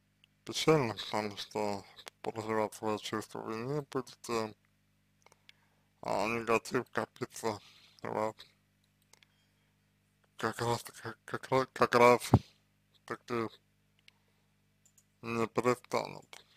печально, потому что подогревать свое чувство вины, будет э, а, негатив копиться, вот. Как раз, как, как, раз, как раз таки не перестанут.